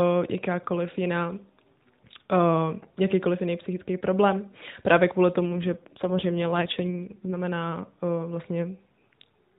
jakákoliv jiná jakýkoliv jiný psychický problém. Právě kvůli tomu, že samozřejmě léčení znamená vlastně